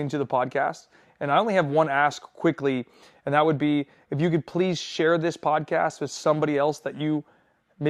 to the podcast. And I only have one ask quickly, and that would be if you could please share this podcast with somebody else that you